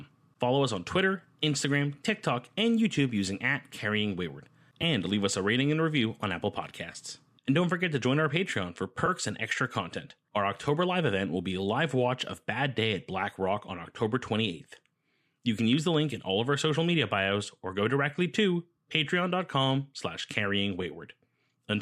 Follow us on Twitter, Instagram, TikTok, and YouTube using at carryingwayward. And leave us a rating and review on Apple Podcasts. And don't forget to join our Patreon for perks and extra content. Our October live event will be a live watch of Bad Day at Black Rock on October 28th. You can use the link in all of our social media bios or go directly to patreon.com slash carryingwayward. Until